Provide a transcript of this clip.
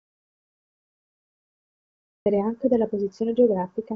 anche dalla posizione geografica.